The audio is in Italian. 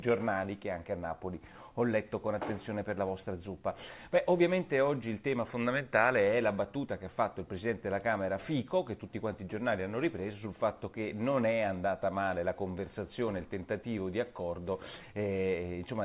giornali che anche a Napoli ho letto con attenzione per la vostra zuppa. Beh, ovviamente oggi il tema fondamentale è la battuta che ha fatto il Presidente della Camera Fico, che tutti quanti i giornali hanno ripreso, sul fatto che non è andata male la conversazione, il tentativo di accordo, eh, insomma,